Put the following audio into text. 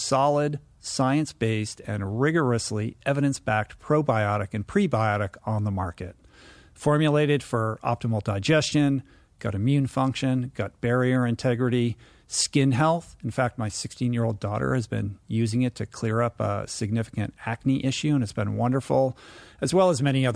solid, science based, and rigorously evidence backed probiotic and prebiotic on the market. Formulated for optimal digestion, gut immune function, gut barrier integrity, skin health. In fact, my 16 year old daughter has been using it to clear up a significant acne issue, and it's been wonderful, as well as many other